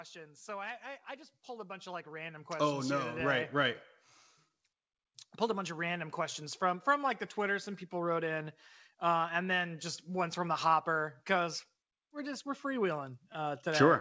questions. So I, I, I just pulled a bunch of like random oh, questions. Oh no! Right, right. Pulled a bunch of random questions from from like the Twitter. Some people wrote in, uh, and then just ones from the hopper because we're just we're freewheeling uh, today. Sure.